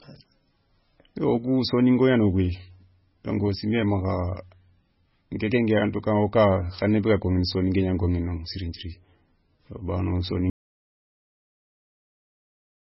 Yo wo kou soninko gnano kouya donc siméyé makha nke ke nke en tout cas wo ka khané bé ga koηini soninké gna nkoηini siri nthiri bawoni soninka